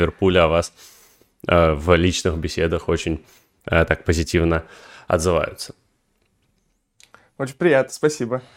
Ливерпуля о вас э, в личных беседах очень э, так позитивно отзываются. Очень приятно, спасибо.